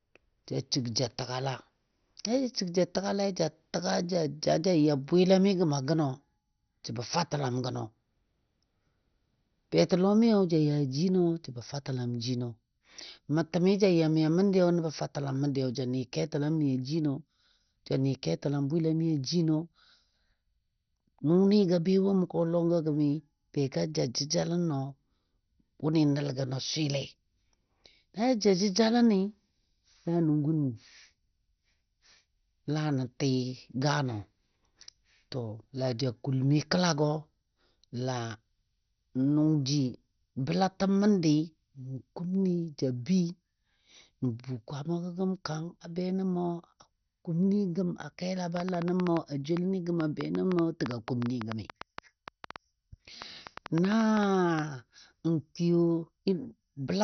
Ja shig ja təgala, na ja shig ja təgala ja jaa ja ya bwɨlami gəm a gənɔ jəbə fatəlam gənɔ, betilɔmiyo ja ya a jinɔ jəbɔ fatəlam jinɔ, mə təmi ja yami a məndiyo nəbə fatəlam məndiyo ja ni ketəlam məndi a jinɔ, ja ni ketəlam bwɨlami a jino. Nʊni ga be wo mʊgɔ lɔngɨ be ga jaa jəjalənɔ wʊnɨ nəl gənɔ swɨlei, na ja jaa jəjaləni la nə gun la nə tɨ ganɔ to la ja kulmi kəlagɔ la n nʊng ji bəlatəm məndi n kumni ja bəi, n bu Kwaamagɔ gəm kang a be nən mə a kumni gəm a kela ba lanə mə a joulni gəm a be nən mə təgo kumni gəmi. Na n kiyo